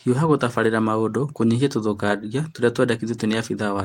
Hiũha gũtabarĩla maũndũ kũnyihia ũthũkangia tũria kwendekithĩtio nĩ abithaa wa